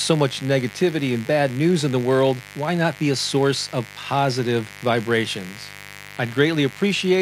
so much negativity and bad news in the world. Why not be a source of positive vibrations? I'd greatly appreciate